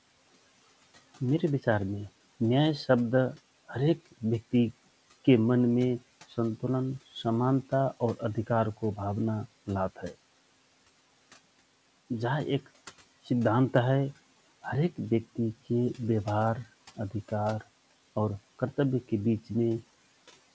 मिर विचार मे न्याय शब्द हरेक व्यक्तिके मनमे सन्तुलन समान्ता ,और अधिकारको भावना लागत हए जहे एक सिद्धान्त हए । हरेक व्यक्तिके व्यवहार अधिकार और कर्तव्यक के विचमे